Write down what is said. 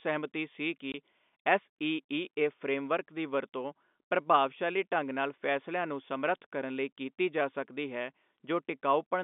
ਸਹਿਮਤੀ ਸੀ ਕਿ ਐਸਈਈਏ ਫਰੇਮਵਰਕ ਦੀ ਵਰਤੋਂ ਪ੍ਰਭਾਵਸ਼ਾਲੀ ਢੰਗ ਨਾਲ ਫੈਸਲਿਆਂ ਨੂੰ ਸਮਰੱਥ ਕਰਨ ਲਈ ਕੀਤੀ ਜਾ ਸਕਦੀ ਹੈ ਜੋ ਟਿਕਾਊਪਣ